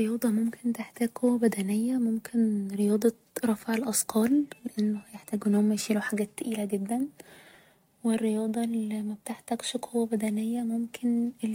رياضة ممكن تحتاج قوة بدنية ممكن رياضة رفع الأثقال لان هيحتاجوا يشيلوا حاجات تقيلة جدا و الرياضة اللي مبتحتاجش قوة بدنية ممكن